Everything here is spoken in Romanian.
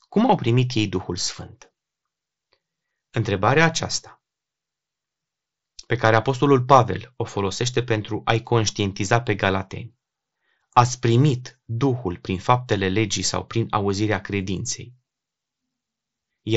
Cum au primit ei Duhul Sfânt? Întrebarea aceasta, pe care Apostolul Pavel o folosește pentru a-i conștientiza pe galateni. Ați primit Duhul prin faptele legii sau prin auzirea credinței? Era